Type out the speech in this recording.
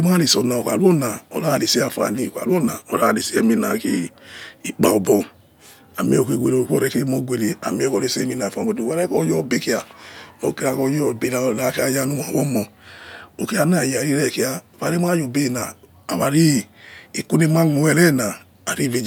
ma itse ukha rula ora itse a phali ukha rula eminakhin ikpa obo urakha oyobi ukha rekha lula khomo ukha laya lurekha vare mayo be na akhari ukuli aima khue erena ari nigimla